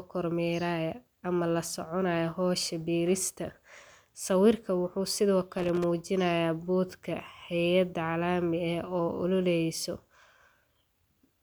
kor meeraya ama lasoconaayo howsha beerista, sawiirka wuxuu sido kale mujinaaya boodka haayada calaami oo oroneyso